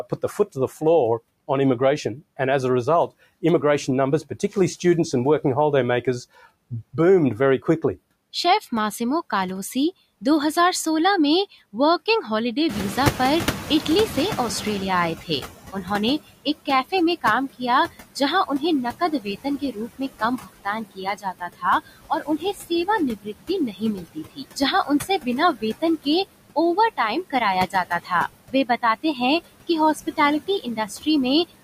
put the foot to the floor on immigration. And as a result, immigration numbers, particularly students and working holiday makers, boomed very quickly. Chef Massimo Calosi 2016 में working holiday visa पर Italy से Australia आए थे उन्होंने एक cafe में काम किया जहां उन्हें नकद वेतन के रूप में कम भुगतान किया जाता था और उन्हें सेवानिवृत्ति नहीं मिलती थी जहां उनसे बिना वेतन के ओवर टाइम कराया जाता था वे बताते हैं कि हॉस्पिटैलिटी इंडस्ट्री में